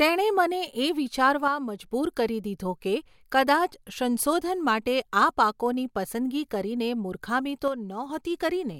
તેણે મને એ વિચારવા મજબૂર કરી દીધો કે કદાચ સંશોધન માટે આ પાકોની પસંદગી કરીને મૂર્ખામી તો નહોતી કરીને?